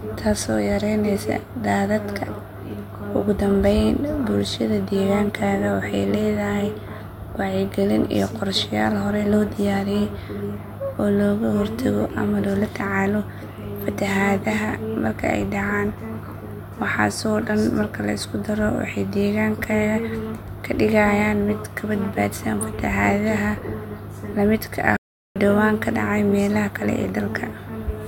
taasoo yareynaysa daadadka. Ugu dambeyn, bulshada deegaankaaga waxay leedahay wacyigelin iyo qorsheyaal horey loo diyaariyay oo looga hortago ama loola tacaalo fatahaadaha marka ay dhacaan. Waxaas oo dhan marka la isku daro waxay deegaankaaga ka dhigayaan mid ka badbaadsan fatahaadaha la midka ah dhowaan ka dhacay meelaha kale ee dalka.